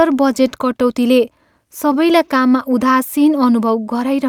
budget कटौतीले सबैलाई काममा उदासीन अनुभव गराइरहेको